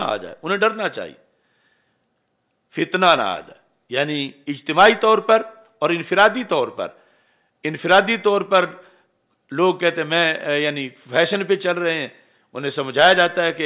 ना आ जाए उन्हें डरना चाहिए फितना ना आ जाए यानी इज्तमाही तौर पर और इनफरादी तौर पर इनफरादी तौर पर लोग कहते हैं मैं यानी फैशन पे चल रहे हैं उन्हें समझाया जाता है कि